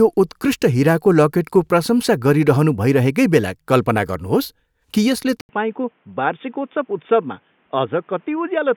यो उत्कृष्ट हिराको लकेटको प्रशंसा गरिरहनु भइरहेकै बेला कल्पना गर्नुहोस् कि यसले तपाईँको वार्षिकोत्सव उत्सवमा अझ कति उज्यालो